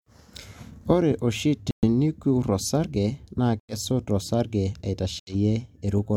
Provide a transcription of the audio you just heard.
ore oshi, teniruk osarge, na kesoto osarge aitasheyie